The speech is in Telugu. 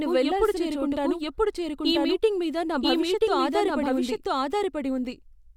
వెళ్ళాల్సిన చోటుకు ఎప్పుడు చేరుకుంటాను? ఈ మీటింగ్ మీద నా భవిష్యత్తు ఆధారపడి ఉంది.